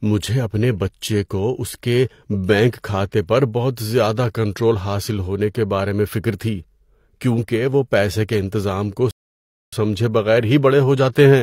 مجھے اپنے بچے کو اس کے بینک کھاتے پر بہت زیادہ کنٹرول حاصل ہونے کے بارے میں فکر تھی کیونکہ وہ پیسے کے انتظام کو سمجھے بغیر ہی بڑے ہو جاتے ہیں۔